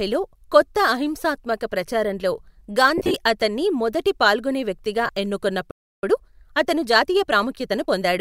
కొత్త అహింసాత్మక ప్రచారంలో గాంధీ అతన్ని మొదటి పాల్గొనే వ్యక్తిగా ఎన్నుకొన్నప్పుడు, అతను జాతీయ ప్రాముఖ్యతను పొందాడు.